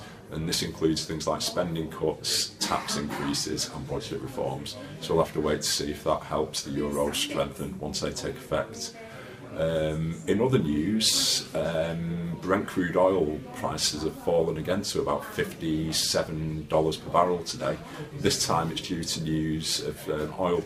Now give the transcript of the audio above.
and this includes things like spending cuts, tax increases and budget reforms. So we'll have to wait to see if that helps the euro strengthen once they take effect. Um, in other news, um, Brent crude oil prices have fallen again to about $57 per barrel today. This time it's due to news of um, oil